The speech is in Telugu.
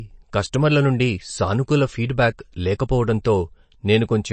కస్టమర్ల నుండి సానుకూల ఫీడ్ బ్యాక్ లేకపోవడంతో నేను కొంచెం